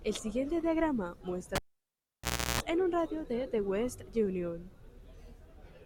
El siguiente diagrama muestra en un radio de de West Union.